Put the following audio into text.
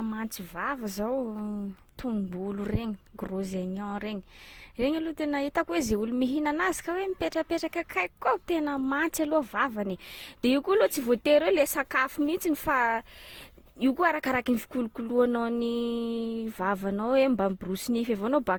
mahamantsy vava zao: tombolo regny, gros oignon regny. Regny aloha tena hitako hoe zay olo mihina anazy ka hoe mipetrapetraka akaikiko eo, tena mantsy aloha vavany e. De io koa loha tsy voatery hoe le sakafo mihitsiny, fa io koa arakaraky ny fikolokoloanao ny vavanao hoe mba miborosy nify avao nao